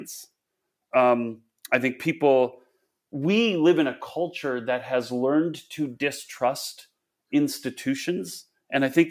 um, i think people we live in a culture that has learned to distrust institutions and i think